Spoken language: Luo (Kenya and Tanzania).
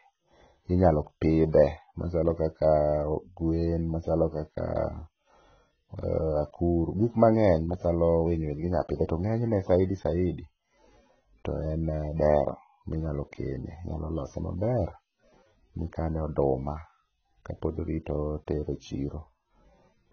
gi inyalo pidhe machalo kaka gwen, machalo kaka akuru, gik mang'eny machalo winy winy gi inyalo pidhe to ng'eny ne saidi, saidi to en dero ma inyalo kene. Inyalo lose maber ma ikane oduma kapod irito tero e chiro.